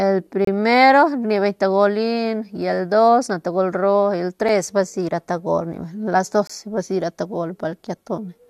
el primero rni beñ tagol lin y el dos nac tagol roo el tres basi ra tagol rni beñ las doce ba si ra tagol bal quiatoni